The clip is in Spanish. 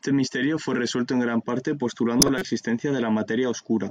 misterio fue resuelto en gran parte postulando la existencia de la materia oscura.